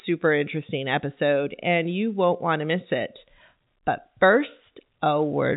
super interesting episode, and you won't want to miss it. But first, a word